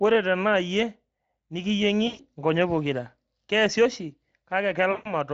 Ore tenaa iyie nikiyieng'I nkonyek pokira, keasi oshi kake kelama